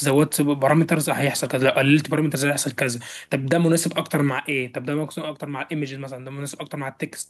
زودت بارامترز هيحصل كذا لو قللت بارامترز هيحصل كذا طب ده مناسب اكتر مع ايه طب ده مناسب اكتر مع الايمجز مثلا ده مناسب اكتر مع التكست